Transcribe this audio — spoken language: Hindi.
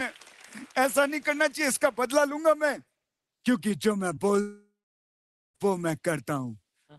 ऐसा नहीं करना चाहिए इसका बदला लूंगा मैं क्योंकि जो मैं बोलता वो मैं करता हूँ